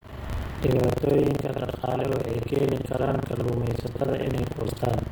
Dhibaatooyinka dhaqaale waxay keeni karaan kalluumaysatada inay quustaan.